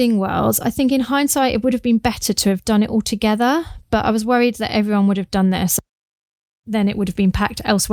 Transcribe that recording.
Worlds, I think in hindsight it would have been better to have done it all together, but I was worried that everyone would have done this. then it would have been packed elsewhere